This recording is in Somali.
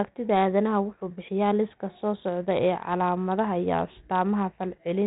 Aaragtiyaha Aadanaha wuxuu bixiyaa liiska soo socda ee calaamadaha iyo astaamaha falcelinta